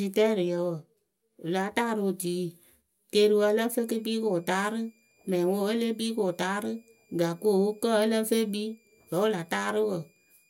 Fizidɛrɩyǝ wǝǝ wɨ láa taarɨ otui keeriwǝ ǝ lǝ́ǝ fɨ e ke kpii kɨ wɨ taarɨ mɛŋwǝ o e lée kpii kɨ wɨtaarɨ gakoo kǝ́ ǝ lǝ́ǝ fǝj ekpii vǝ́ wɨ la taarɨ wǝǝ